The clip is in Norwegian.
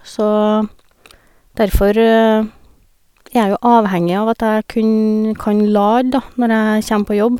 Så derfor er jeg jo avhengig av at jeg kun kan lade, da, når jeg kjem på jobb.